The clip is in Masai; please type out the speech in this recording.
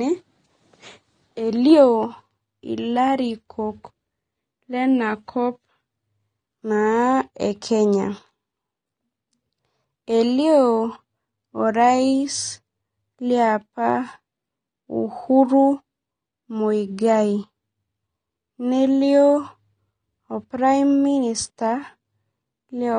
elio ilarikok lenakop naa e Kenya. Elio orais liapa Uhuru Muigai. Nelio or prime minister